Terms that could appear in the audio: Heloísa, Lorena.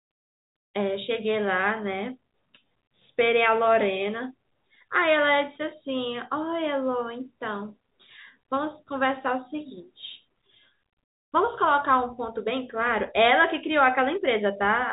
é, eu cheguei lá, né? Esperei a Lorena. Aí ela disse assim: Oi, Elo, então, vamos conversar o seguinte. Vamos colocar um ponto bem claro. Ela que criou aquela empresa, tá?